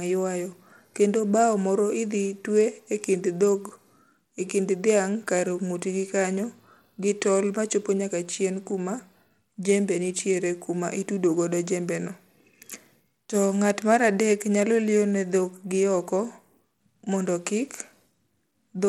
ywayo. Kendo bao moro idhi twe e kind dhok, e kind dhiang' kar ongut gi kanyo. Gi tol machopo nyaka chien kuma jembe nitiere, kuma itudo godo jembe no. To ngát mar adek nyalo liyo ne dhok gi oko, mondo kik